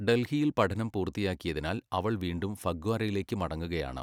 ഡൽഹിയിൽ പഠനം പൂർത്തിയാക്കിയതിനാൽ അവൾ വീണ്ടും ഫഗ്വാരയിലേക്ക് മടങ്ങുകയാണ്.